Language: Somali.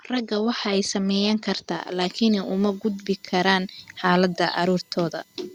Ragga waa ay saameyn kartaa, laakiin uma gudbin karaan xaaladda carruurtooda.